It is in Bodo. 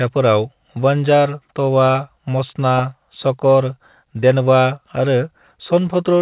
दैसाफोराव बंजार, तवा, मचना, शकर, देनवा आरो सोनभद्र